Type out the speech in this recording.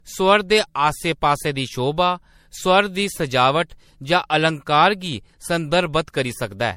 स्वर दे आसे-पासे दी शोभा, स्वर दी सजावट जां अलंकार गी संदर्भत करी सकदा ऐ।